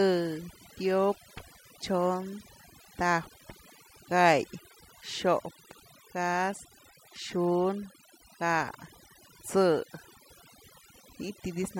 Thï, tiop, chon, tap, gai, xop, gáz, xun, gáh, txë, nii ti diz